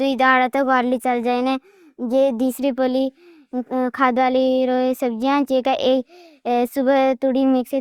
ते चल जय ने। ते तिश्री पुली खा दाल री सब्जीया। जिनका एक सुबह तूड़ी